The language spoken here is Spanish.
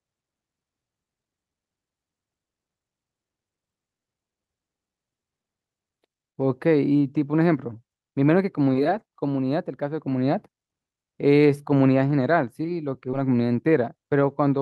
Ok, y tipo un ejemplo, mi menos que comunidad, comunidad, el caso de comunidad, es comunidad general, sí, lo que es una comunidad entera. Pero cuando